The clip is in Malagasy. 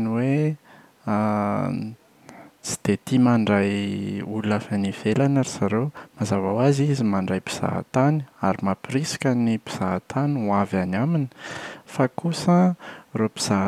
hoe tsy dia tia mandray olona avy any ivelany ry zareo. Mazava ho azy izy mandray mpizahatany ary mampirisika ny mpizahatany ho avy any aminy. Fa kosa an ireo